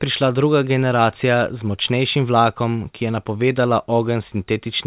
prišla druga generacija z močnejšim vlakom, ki je napovedala ogenj sintetični